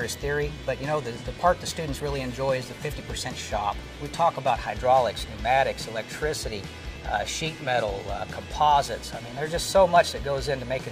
is theory, but you know, the, the part the students really enjoy is the 50% shop. We talk about hydraulics, pneumatics, electricity, uh, sheet metal, uh, composites. I mean, there's just so much that goes into making